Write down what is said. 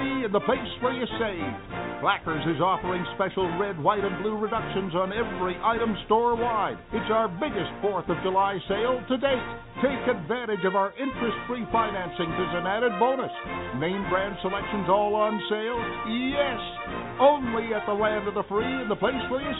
free and the place where you save. Blackers is offering special red, white, and blue reductions on every item store wide. It's our biggest 4th of July sale to date. Take advantage of our interest free financing as an added bonus. Name brand selections all on sale? Yes! Only at the land of the free and the place where you